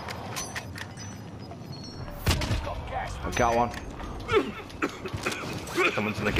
I've got one. Someone's in the